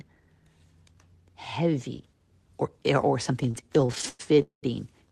heavy or, or something's ill fitting,